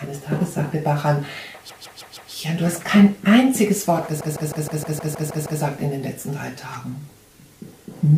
Eines Tages sagte Bachan, Jichan, du hast kein einziges Wort gesagt in den letzten drei Tagen.